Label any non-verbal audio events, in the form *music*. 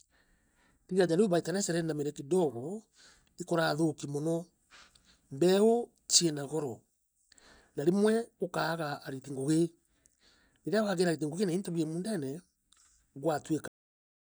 Iiga ja riu *unintelligible* ikurathuuki mono. Mbeu cina goro na rimwe ukaaga arite ngugi riria waajirie ariti ngugi na into bie muundene gwatuika